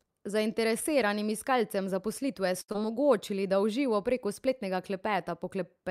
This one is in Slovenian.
Zainteresiranim iskalcem zaposlitve so omogočili, da v živo preko spletnega klepeta poklepetajo